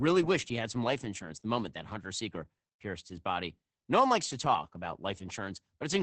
really wished he had some life insurance the moment that hunter seeker pierced his body no one likes to talk about life insurance, but it's